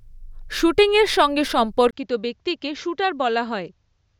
শ্যুটিংয়ের সঙ্গে সম্পর্কিত ব্যক্তিকে শ্যুটার বলা হয়।